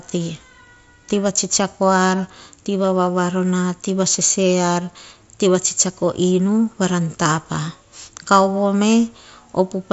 tii. Tii vah tse tsako ar. Tii va tse tsako ar. Tii vah tse tsako hinu, maran tapa. Kaovo me op upas,